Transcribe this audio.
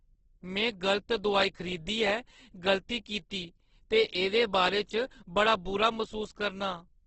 में गलत दोआई खरीदियै गलती कीती ते एह्दे बारे च बड़ा बुरा मसूस करनां।